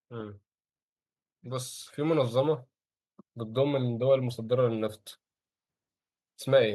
امم بص في منظمة بتضم الدول المصدرة للنفط اسمها إيه؟